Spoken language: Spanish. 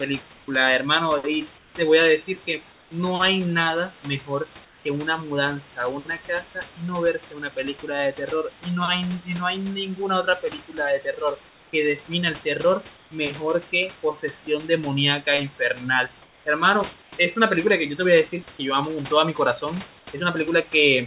película, hermano, y te voy a decir que no hay nada mejor que una mudanza a una casa y no verse una película de terror. Y no hay, y no hay ninguna otra película de terror que defina el terror mejor que Posesión demoníaca infernal. Hermano, es una película que yo te voy a decir que yo amo con todo mi corazón. Es una película que